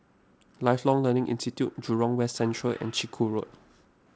Lifelong Learning Institute Jurong West Central and Chiku Road